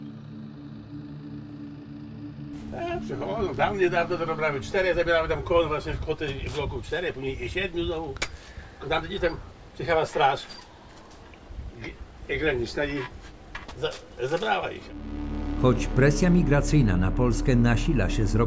psychologów. No, tam niedawno to robiamy cztery, zabieramy tam koło właśnie w koty w roku cztery, później siedmiu znowu. Tam gdzieś tam przyjechała straż graniczna i za, zabrała ich. Choć presja migracyjna na Polskę nasila się z